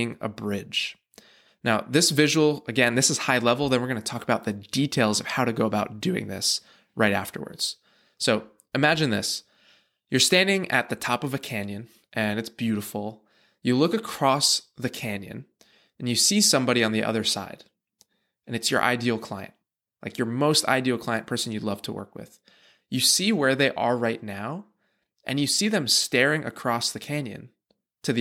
a bridge. Now, this visual, again, this is high level. Then we're going to talk about the details of how to go about doing this right afterwards. So, imagine this you're standing at the top of a canyon and it's beautiful. You look across the canyon and you see somebody on the other side, and it's your ideal client, like your most ideal client person you'd love to work with. You see where they are right now, and you see them staring across the canyon to the